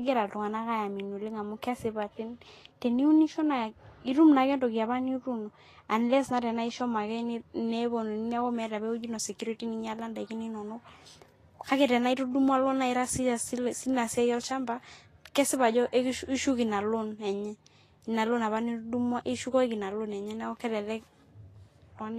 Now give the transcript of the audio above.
kegira iltunganak ayamini oleng amu kesipa, teniunisho naa itum naake entoki apa nituuno unless tenaa ishomo ake neponuni neeku meeta apa ewueji ino security ninyiala ndaikin inono kake tenaa itudumwa loan naa ira serious tinasiai olchamba , kesipa ajo ishuk inaloan enye , inaloan apa nitudumwa, ishukukoki inaloan enye niaku kelelek oltungani